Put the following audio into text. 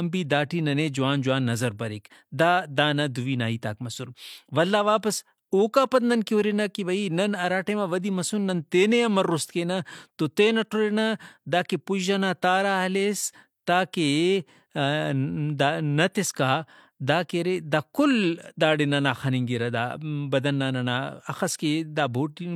بھی داٹی ننے جوان جوان نظر بریک۔ دا دانا دُوی نا ہیتاک مسُر ولدا واپس اوکا پد نن کہ ہُرنہ کہ بھئی نن ہرا ٹائما ودی مسُن نن تینے امر رُست کینہ تو تینٹ ہُرنہ داکہ پُژہ نا تارا ہلیس تاکہ دا نت اسکا داکہ ارے دا کل داڑے ننا خننگرہ دا بدن نا ننا اخس کہ دا بُھٹ